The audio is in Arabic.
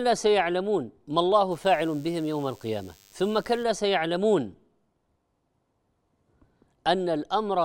كلا سيعلمون ما الله فاعل بهم يوم القيامه ثم كلا سيعلمون ان الامر